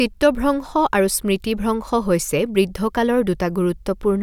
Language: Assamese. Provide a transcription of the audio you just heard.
চিত্তভ্ৰংশ আৰু স্মৃতিভ্ৰংশ হৈছে বৃদ্ধ কালৰ দুটা গুৰুত্বপূৰ্ণ